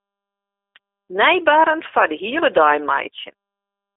Nij barren foar de hiele dei meitsje.